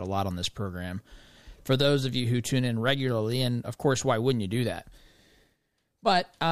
a lot on this program. For those of you who tune in regularly, and of course, why wouldn't you do that? But